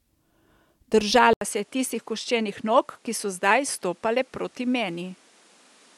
Držala se je tistih koščenih nog, ki so zdaj stopale proti meni.